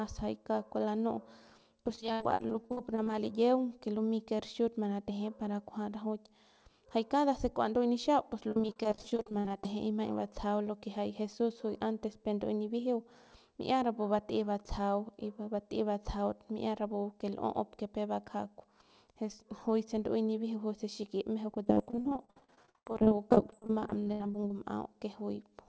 mas kauk lanu'u pus ya kua lupup rama liyiung que lumey quer xuit manateje para kujua rajuik jay kada se kua ndu'uey nixiau pus lumey ker xiut manateje y maiñ batsajau lo que jay jesús antes juy peuk ndu'uey nibijiu mi'ia rapu bat'ey batsjau bat'ey batsajau mi'ia rapu ke l'on ke pebakja jois xint'ui juy se xiki mejeu kutau kunju pu rapu kaung tuma'am de rapu ngum'au que juy